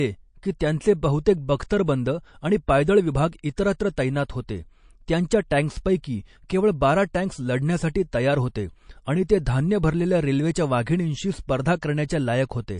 की त्यांचे बहुतेक बख्तरबंद आणि पायदळ विभाग इतरत्र तैनात होते, त्यांच्या टॅंक्सपैकी केवळ बारा टँक्स् लढण्यासाठी तयार होते आणि ते धान्य भरलेल्या रेल्वेच्या वाघिणींशी स्पर्धा करण्याच्या लायक होते.